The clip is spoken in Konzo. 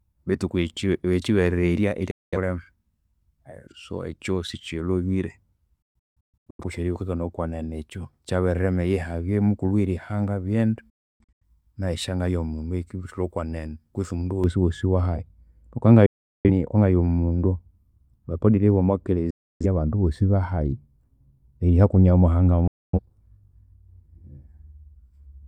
betu okwiwe erikyi erikyibererya iryakulema. So, ekyu sikyilhobire obuthuku bwosi eribya ighukakanaya okwenene, kyabirirema. Abye mukulhu owerihanga, abyendi, nayu syangabya mundu eyikendithulha okwene kutse omundu wosiwosi owahayi. Nokwangabya nani, kwangabya mundu, aba padri abomwakelezia, abandu bosi abahayi erihaku nyamuhanga